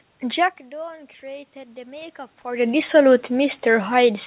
Jack Dawn created the make-up for the dissolute Mr. Hyde's